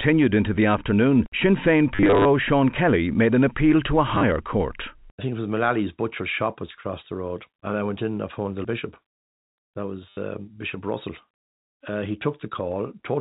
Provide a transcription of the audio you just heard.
continued into the afternoon, Sinn Féin PRO Sean Kelly made an appeal to a higher court. I think it was Mullally's butcher's shop was across the road, and I went in and I phoned the bishop. That was uh, Bishop Russell. Uh, he took the call, told